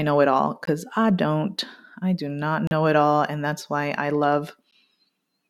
know it all because I don't. I do not know it all, and that's why I love